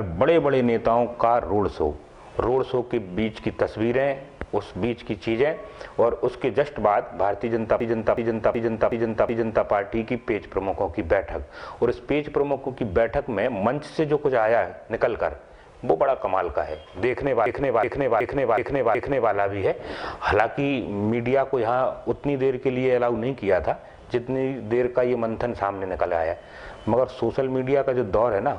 बड़े बड़े नेताओं का रोड शो रोड शो के बीच की तस्वीरें उस बीच की चीज़ें और उसके जस्ट बाद भारतीय जनता पार्टी की पेज प्रमुखों की बैठक और इस पेज प्रमुखों की बैठक में मंच से जो कुछ आया है निकल कर वो बड़ा कमाल का है देखने वाला भी है हालांकि मीडिया को यहाँ उतनी देर के लिए अलाउ नहीं किया था जितनी देर का ये मंथन सामने निकल आया है मगर सोशल मीडिया का जो दौर है ना